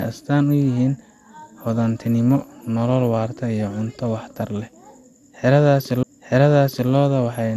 astaan u yihiin hodantinimo, nolol waarta, iyo cunto waxtar leh. Xeradaasi lo’da waxaa